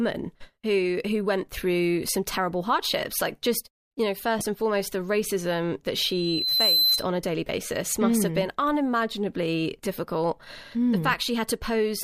woman who who went through some terrible hardships. Like just you know, first and foremost, the racism that she faced on a daily basis must mm. have hmm. been unimaginably difficult. Mm. The hmm. fact she had to pose,